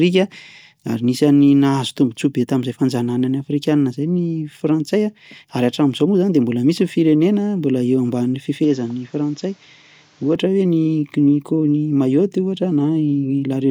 Afrika ary anisan'ny nahazo tombontsoa be tamin'izay fanjanahana ny afrikana izay ny frantsay an, ary hatramin'izao moa izany dia mbola misy ny firenena eo ambany fifehezan'ny frantsay ohatra hoe i mayôty ohatra na La